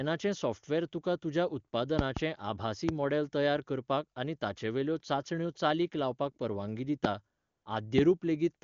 software तुका तुज्या उत्पादनाचें आभासी मॉडल तयार करपाक आनी ताचेवेल्यो चांचण्यो चालीक लावपाक परवानगी दिता, आद्यरूप लेगीत